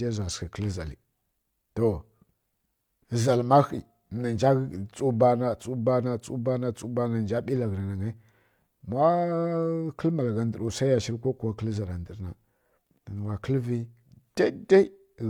zharǝ zan sǝghǝ kǝl zali to zal ma khi nja tsu bana tsu bana tsu bana khi nja tsu bana tsu bana nja ɓila ghǝna nagai ma kɨl malgha ndǝr wsai ya shiri ko kǝl zala ndǝr na nǝ nuwa kǝlǝvi daidai